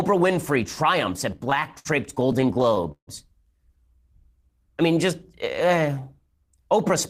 Oprah Winfrey triumphs at black draped Golden Globes. I mean, just. Eh. Oprah